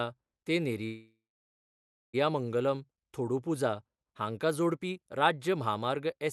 ते नेरियामंगलम, थोडुपुझा हांकां जोडपी राज्य म्हामार्ग